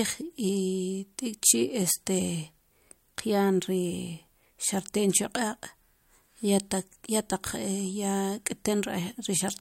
tek'chi' este qya'n ri xarten chu q'aaq' ya taq ya taq ya k'ten ri